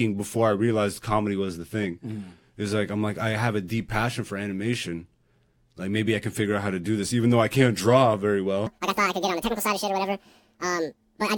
before I realized comedy was the thing. Mm. It's like, I'm like, I have a deep passion for animation. Like, maybe I can figure out how to do this, even though I can't draw very well. Like, I thought I could get on the technical side of shit or whatever. Um, but I